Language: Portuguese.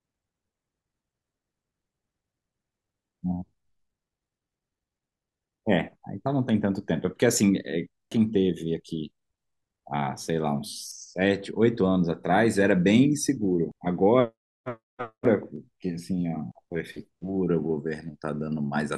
É, então não tem tanto tempo. É porque, assim, é, quem teve aqui há, sei lá, uns sete, oito anos atrás, era bem seguro. Agora que assim, a prefeitura, o governo está dando mais